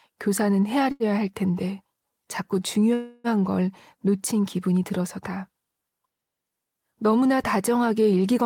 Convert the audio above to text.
교사는 헤아려야 할 텐데 자꾸 중요한 걸 놓친 기분이 들어서다. 너무나 다정하게 일기